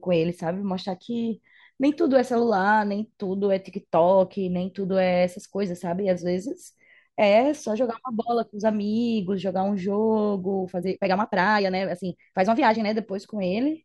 com ele, sabe? Mostrar que nem tudo é celular, nem tudo é TikTok, nem tudo é essas coisas, sabe? Às vezes. É só jogar uma bola com os amigos, jogar um jogo, fazer, pegar uma praia, né? Assim, faz uma viagem, né? Depois com ele.